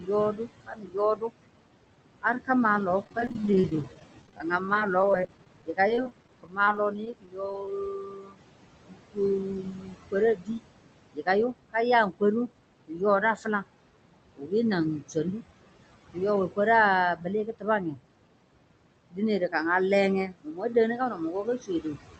yodu kanin yodu har kama lo ka lwedu ka a ma longe yikayu ki̱ ma loni ki̱ yo kwaru a di, yikayi ki̱ yo kwaru a filange wu ki nan swandu ki yo we koru a bale ki̱tiban ne dinedu ka a le nge mwan mwa dandu kano do ka swedu mwa